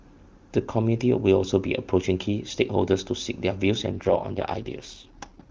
the committee will also be approaching key stakeholders to seek their views and draw on their ideas